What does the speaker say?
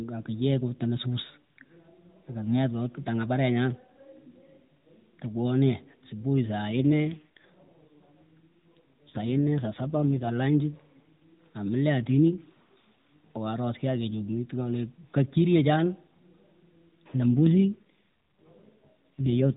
aki akyeh kotanah sus kenget kawah kutangah parengah tekwoh asubuhi nsaa nne saa saba mitan lunchi amilea tinih awah tos kyakihchuh mit tikoleh kechiryehchan na mbuzi den yote